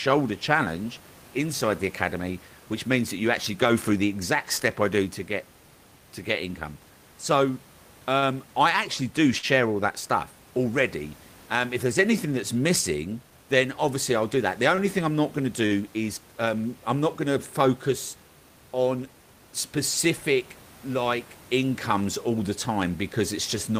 shoulder challenge inside the academy, which means that you actually go through the exact step I do to get to get income. So um, I actually do share all that stuff already. Um, if there's anything that's missing, then obviously I'll do that. The only thing I'm not going to do is um, I'm not going to focus on specific like incomes all the time because it's just not